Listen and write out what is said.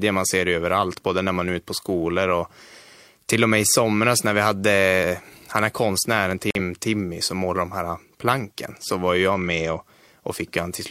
Man ser det överallt, både när man är ute på skolor och till och med i somras när vi hade, han är konstnären Tim, Timmy som målar de här planken, så var jag med och, och fick han till